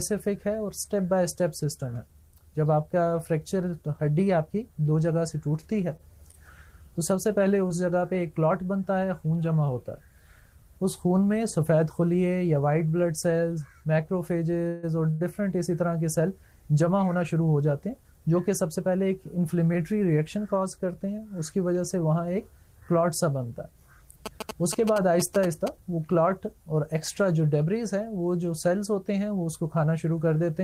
specific है और step by step system है जब आपका फ्रैक्चर तो हड्डी आपकी दो जगह से टूटती है तो सबसे पहले उस जगह पे एक क्लॉट बनता है खून जमा होता है उस खून में सफ़ेद खुलिए या वाइट ब्लड सेल्स मैक्रोफेजेस और डिफरेंट इसी तरह के सेल जमा होना शुरू हो जाते हैं जो कि सबसे पहले एक इन्फ्लेमेटरी रिएक्शन कॉज करते हैं उसकी वजह से वहाँ एक क्लॉट सा बनता है उसके बाद आहिस्ता आहिस्ता वो क्लॉट और एक्स्ट्रा जो डेबरीज है वो जो सेल्स होते हैं वो उसको खाना शुरू कर देते